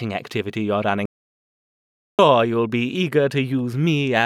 activity you're running. sure you'll be eager to use me